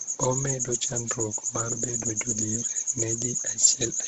Omedo chandruok mar bedo jodhier ne ji achiel